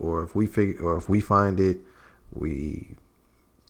or if we figure, or if we find it, we